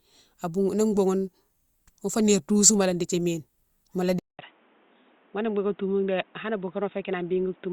a bougoune, ni bougoune mofé nire tousoumalé dékdi mine mola dikére ghounne bigué toumou dé hanne bourgouma féni kine an bigui touma